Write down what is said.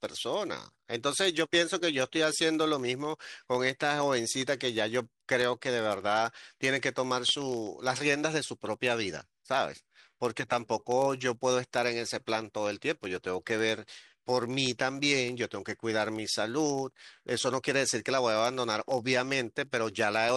personas. Entonces yo pienso que yo estoy haciendo lo mismo con esta jovencita que ya yo creo que de verdad tiene que tomar su, las riendas de su propia vida, ¿sabes? Porque tampoco yo puedo estar en ese plan todo el tiempo, yo tengo que ver por mí también, yo tengo que cuidar mi salud. Eso no quiere decir que la voy a abandonar, obviamente, pero ya la he